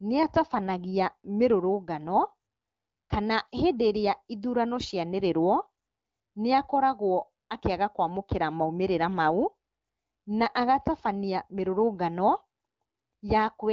nĩatabanagia mĩrũrũngano, kana hĩndĩ ĩrĩa ithurano cianĩrĩrwo nĩakoragwo akĩaga kwamũkĩra maumĩrĩra mau na agatabania mĩrũrũngano ya